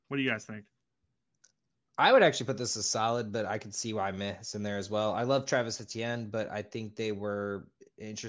What do you guys think? I would actually put this as solid, but I can see why miss in there as well. I love Travis Etienne, but I think they were